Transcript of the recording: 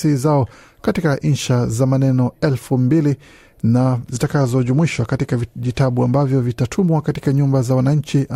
zao katika insha za maneno elfu mbili na zitakazojumuishwa katika vitabu ambavyo vitatumwa katika nyumba za wananchi